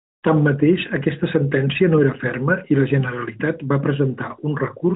Tanmateix, aquesta sentència no era ferma i la Generalitat va presentar un recurs